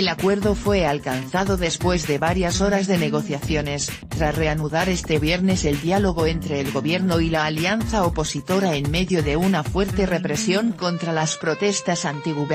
El acuerdo fue alcanzado después de varias horas de negociaciones, tras reanudar este viernes el diálogo entre el gobierno y la alianza opositora en medio de una fuerte represión contra las protestas